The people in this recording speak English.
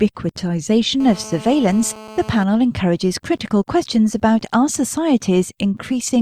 ubiquitization of surveillance the panel encourages critical questions about our society's increasing